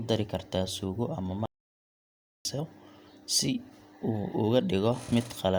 dari kartaa suugo ama diyaariso si uu uga dhigo mid